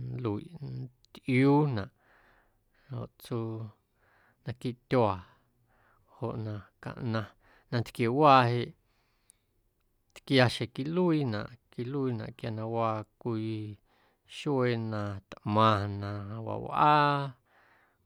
nluiꞌ nntꞌiuunaꞌ joꞌ tsuu naquiiꞌ tyuaa joꞌ na caꞌnaⁿ nantquiewaa jeꞌ tquiaxjeⁿ quiluiinaꞌ, quiluiinaꞌ quia na waa cwii xuee na tꞌmaⁿ na wawꞌaa